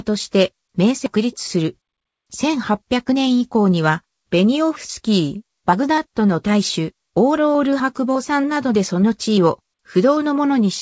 として名声確立する。1800年以降には、ベニオフスキー、バグダッドの大衆、オーロール白坊さんなどでその地位を不動のものにし